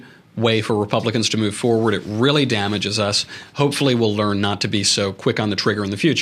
way for Republicans to move forward. It really damages us. Hopefully, we'll learn not to be so quick on the trigger in the future.